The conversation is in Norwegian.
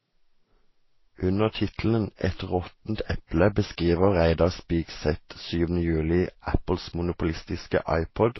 Under tittelen "Et råttent eple" beskriver Reidar Spigseth 7. juli Apples monopolistiske iPod-